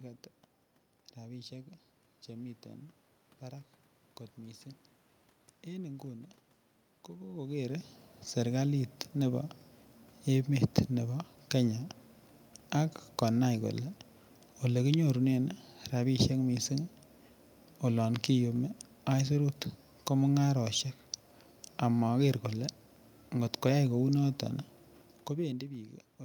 rapisiek chemiten barak kot mising. En inguni ko kokoker sergalit nebo emet nebo Kenya ak konai kole olekinyorunen rapisiek mising olan kiyumj aisirut ko mungarosiek amaker kole ngotkoyai kou noto kobendi biik